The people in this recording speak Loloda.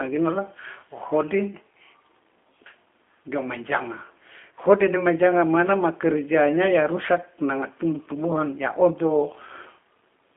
nagena la o hode de o manjanga hode de manjanga mana ma kerjanya ya rusak nanga tumbuh tumbuhan ya odo